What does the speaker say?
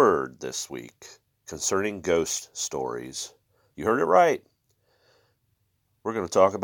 word this week concerning ghost stories. You heard it right we're going to talk